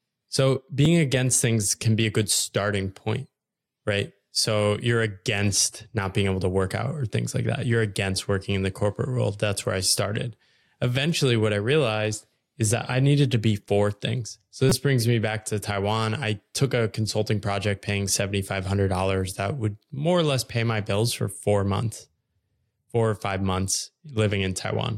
so being against things can be a good starting point right so you're against not being able to work out or things like that you're against working in the corporate world that's where i started eventually what i realized is that i needed to be for things so this brings me back to taiwan i took a consulting project paying $7500 that would more or less pay my bills for four months four or five months living in Taiwan.